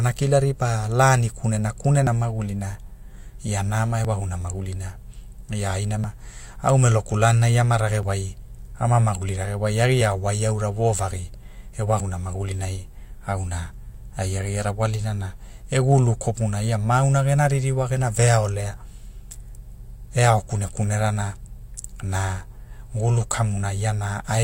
kila ripa lani kunena kunena magulina, ia nama e wagumuna magulina, ia ai nama, au meloku lanina ama rage wai, ama magul rage wai agia wai aura wovagi, e wagumuna magulinai, auna ai a gia rawalirana, e gulu kopuna ia maauna gena ririwa gena veaolea, e ao kunekune rana, na, gulu kamuna iana ai